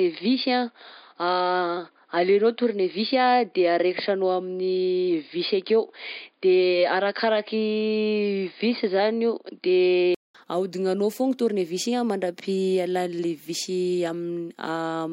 tournevis anh alainao tournevis anh de araikitranao amin'ny vis akeo de arakaraky vis izany io de ahodignanao foagna tournevis igny a mandrapialan'lay vis am-